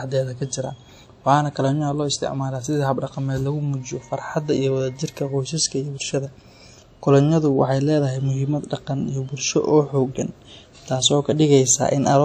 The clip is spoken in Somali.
dhexdeeda ka jira, waxaana kolonyaha loo isticmaalaa sidii hab dhaqameed lagu muujiyo farxadda iyo wadajirka qoysaska iyo bulshada. Kolonyadu waxay leedahay muhiimad dhaqan iyo bulsho oo xooggan, taasoo ka dhigaysa in